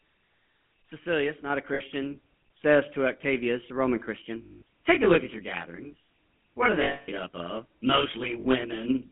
Cecilius, not a Christian, says to Octavius, a Roman Christian, Take a look at your gatherings. What are they up of? Mostly women,